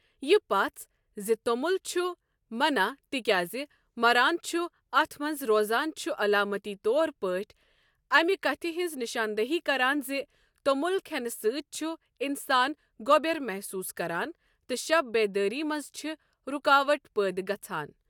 یہٕ پژھ زِ توٚمُل چھُ منہہ تکیٛاز مران چھ اتھ منٛز روزان چھ علامتی طور پٲٹھۍ امہ کتھ ہنٛز نشاندہی کران زِ توٚمل کھٮ۪نہٕ سۭتۍ چھُ انسان گۄبٮ۪ر محسوس کران تہٕ شب بیدٲری منٛز چھِ رُکاوٹ پٲدٕ گژھان۔